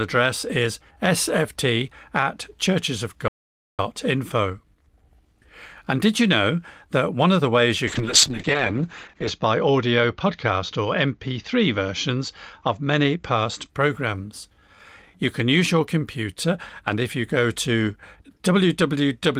address is sft at churchesofgod.info. And did you know that one of the ways you can listen again is by audio podcast or MP3 versions of many past programs? You can use your computer, and if you go to